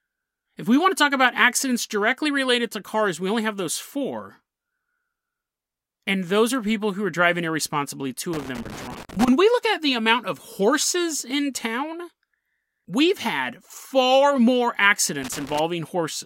If we want to talk about accidents directly related to cars, we only have those four. And those are people who are driving irresponsibly. Two of them are drunk. When we look at the amount of horses in town, we've had far more accidents involving horses